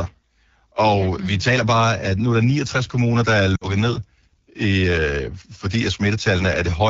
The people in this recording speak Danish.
Og ja. vi taler bare, at nu er der 69 kommuner, der er lukket ned, i, øh, fordi at smittetallene er det